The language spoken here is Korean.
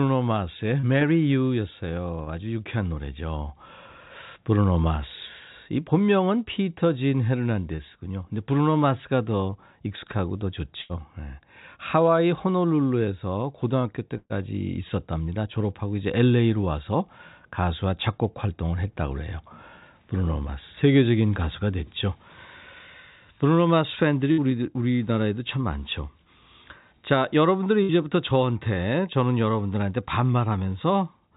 브루노 마스의 메리 유였어요 아주 유쾌한 노래죠. 브루노 마스. 이 본명은 피터 진 헤르난데스군요. 근데 브루노 마스가 더 익숙하고 더 좋죠. 네. 하와이 호놀룰루에서 고등학교 때까지 있었답니다. 졸업하고 이제 LA로 와서 가수와 작곡 활동을 했다고 그래요. 브루노 마스. 세계적인 가수가 됐죠. 브루노 마스 팬들이 우리, 우리나라에도 참 많죠. 자, 여러분들은 이제부터 저한테, 저는 여러분들한테 반말하면서